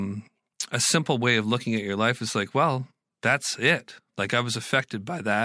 a simple way of looking at your life is like, well, that's it. Like I was affected by that